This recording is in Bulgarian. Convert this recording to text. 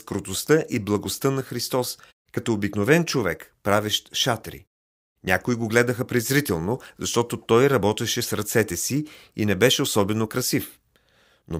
крутостта и благостта на Христос, като обикновен човек, правещ шатри. Някои го гледаха презрително, защото той работеше с ръцете си и не беше особено красив. Но